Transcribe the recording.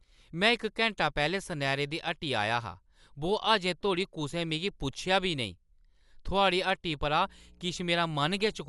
में इक घैंटा पैह्‌लें सनैरे दी हट्टी आया हा बो अजें धोड़ी कुसै मिगी पुच्छेआ बी नेईं। थुआढ़ी हट्टी परा किश मेरा मन गै